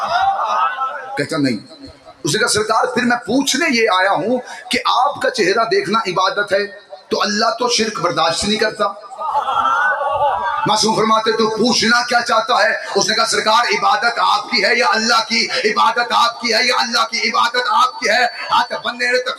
कहता नहीं उसने कहा सरकार फिर मैं पूछने ये आया हूं कि आपका चेहरा देखना इबादत है तो अल्लाह तो शिरक बर्दाश्त नहीं करता मासूम फरमाते तू पूछना क्या चाहता है उसने कहा सरकार इबादत आपकी है या अल्लाह की इबादत आपकी है या अल्लाह की इबादत आपकी है हाथ बंदे ने तो